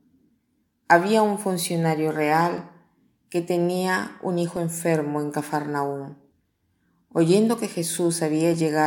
Había un funcionario real que tenía un hijo enfermo en Cafarnaúm. Oyendo que Jesús había llegado